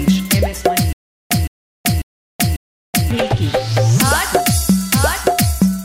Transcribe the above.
MS Maniche.